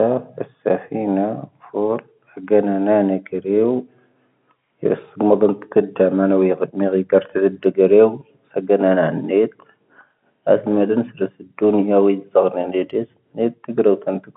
ⴰⵙⵙⴰⵉⵏⴰ ⴰⴳⵡ ⵏⵉⵏ ⴻ ⴽⴰⵔⴰⵡ ⵢⴻⵙ ⵎⴰⴷⴰⴳⴰⵜ ⴷⵉⵉⴷⴰ ⴳⵔⴻⵡ ⵙⴰⴳⴰⵏⴻ ⴰⵣⵎⴰⵔⴻⴽ ⵙⵉⴳⵏⵉⵏⴰ ⵎⵉⵙ ⵙⴰⴼⵉⵏⴰ ⴰⵜⵜⴻⴳ ⴽⴰ ⵎⴻ ⴰⵇⵇⵉⵎⴰⵙⴰ ⵜⴻⵔⴰⵏ ⵎⵉⵇ